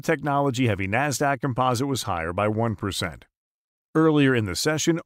technology-heavy Nasdaq Composite was higher by 1%. Earlier in the session,